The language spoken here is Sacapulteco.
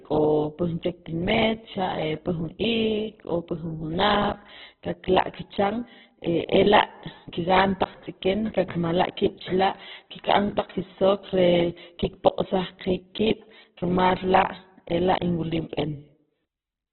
k'o pi jun chek tinimet, xa' pi jun iik' o pi jun junaab' kakila' kichan e ela' kigan taq tz'iken kakmala' kiib' chila' kika'n taq kisook re kikpoq'saj qi kiib' rimal la' ela' in wilim re'en.